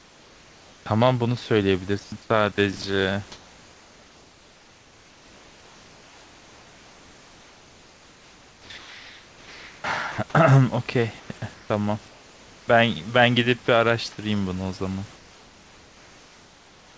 Tamam bunu söyleyebilirsin sadece. Okey eh, tamam. Ben ben gidip bir araştırayım bunu o zaman.